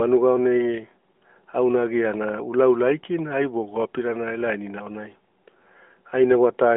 vanuga aonai, auna agiana ulaula aikina ai vogo apirana e lainina aonai. Aina votaimu